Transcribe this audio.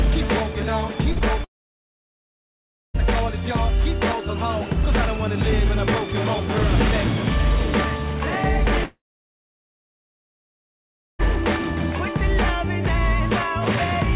keep walking on, keep open the call is yours, keep those on hold. Cause I don't wanna live in a broken home, girl.